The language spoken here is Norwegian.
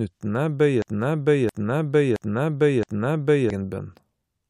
minuttene bøyet egen bønn.